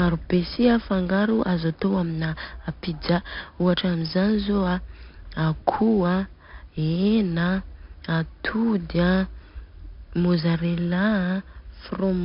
Maro be si a fangaro azo atô amina pizza, ohatra amizany zô a, akoho an de hena an, atody an, môzarela an,